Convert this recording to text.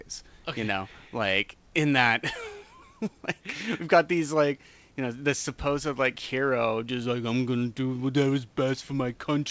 Okay. You know, like in that, like we've got these like you know, the supposed like hero, just like I'm gonna do whatever's best for my country,